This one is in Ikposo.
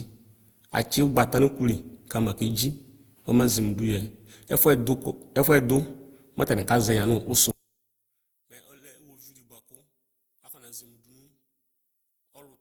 atsi ʋgbata nɔkoli kanaa kedzi ama zenu duyɛ ɛfʋɛ dʋ ɛfʋɛdu mʋ atani kazɛ yemʋ usʋ mɛ ɔlɛ uwoviu di bʋakʋ afɔna zemʋ dʋnʋ ɔlʋ